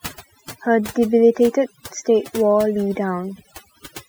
her debilitated state wore Lee down